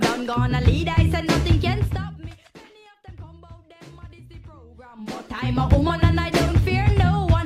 done gonna lead. I said nothing can stop me. Many of them come bout them, but it's the program. But I'm a woman and I don't fear no one.